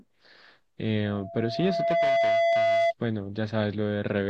Eh, pero sí, eso te cuento. Entonces, bueno, ya sabes lo de